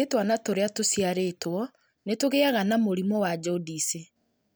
twana tũrĩa tũciarĩtwo nĩ tũgĩaga na mũrimũ wa jaundice,